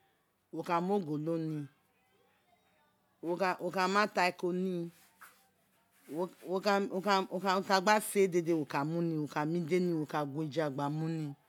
wo ka mu ogolo mi wo ka mu atako ni urun ti a ghan se dede wo ka mu ni wo ka ma ide no wo ka bu eja gba mu ni